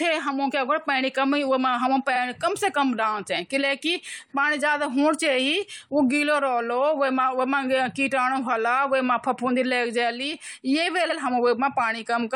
की